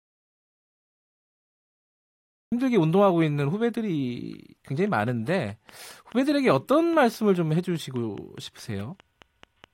힘들게 운동하고 있는 후배들이 굉장히 많은데 후배들에게 어떤 말씀을 좀 해주시고 싶으세요?